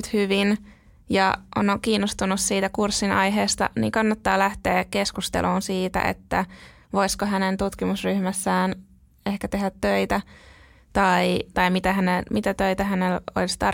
hyvin – ja on kiinnostunut siitä kurssin aiheesta, niin kannattaa lähteä keskusteluun siitä, että voisiko hänen tutkimusryhmässään ehkä tehdä töitä tai, tai mitä, hänen, mitä töitä hänellä olisi